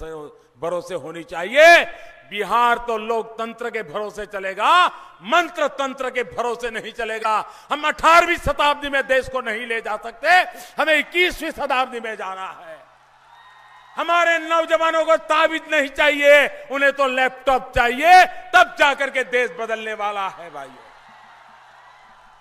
भरोसे होनी चाहिए बिहार तो लोकतंत्र के भरोसे चलेगा मंत्र तंत्र के भरोसे नहीं चलेगा हम 18वीं शताब्दी में देश को नहीं ले जा सकते हमें 21वीं शताब्दी में जाना है हमारे नौजवानों को ताबीज नहीं चाहिए उन्हें तो लैपटॉप चाहिए तब जाकर के देश बदलने वाला है भाइयों